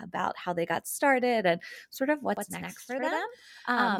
about how they got started and sort of what's next for them. Um,